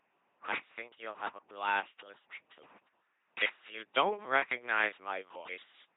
I think you'll have a blast listening to it. If you don't recognize my voice,